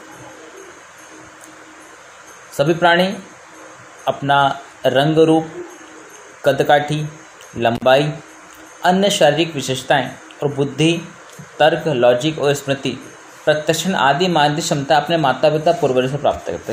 सभी प्राणी अपना रंग रूप कदकाठी लंबाई अन्य शारीरिक विशेषताएं और बुद्धि तर्क लॉजिक और स्मृति प्रत्यक्षण आदि माध्य क्षमता अपने माता पिता पूर्वजों से प्राप्त करते